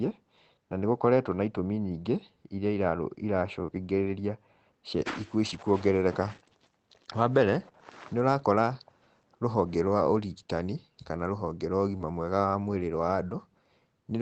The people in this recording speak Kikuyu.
na nĩgũkoretwe na itũmi nyingĩ irĩa iracungĩrĩria ikuo ici kwongereka, wambere nĩũrakora rũhonge rwa ũrigitani kana rũhonge rwa ũgima mwega wa mwĩrĩ wa andũ